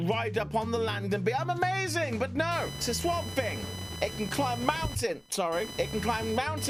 ride up on the land and be, I'm amazing, but no, it's a swamp thing. It can climb mountain. Sorry, it can climb mountains.